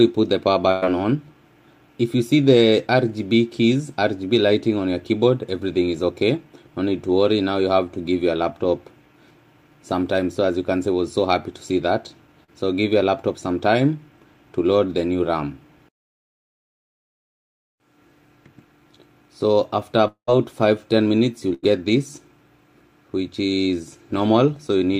we put the power button on if you see the rgb keys rgb lighting on your keyboard everything is okay no need to worry now you have to give your laptop some time so as you can see I was so happy to see that so give your laptop some time to load the new ram so after about 5-10 minutes you'll get this which is normal so you need